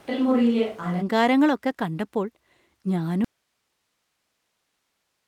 മുറിയിലെ അലങ്കാരങ്ങൾ ഒക്കെ കണ്ടപ്പോൾ ഞാനും